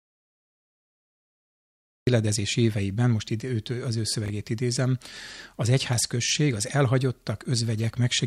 írja, éledezés éveiben, most ide, őt, az ő szövegét idézem, az egyházközség az elhagyottak özvegyek